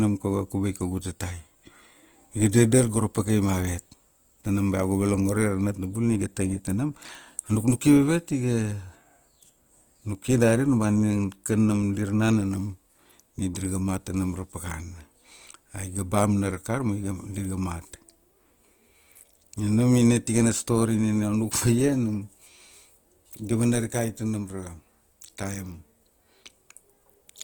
nam kubai kaugu tatai. I dadar go ra pakai mavet. Tanam ba iau ga volongore ra natnabul ni ga tangi tanam, nuknuki vavet iga, nukia dari ba nin, kan nam dir nana nam. Ni dir ga mat tanam ra pakana. Iga bam na ra kar ma iga, dur ga mat. Io na nina tikana story nina iau nuk paia nam. Iga vana rikai tanam ra, taem.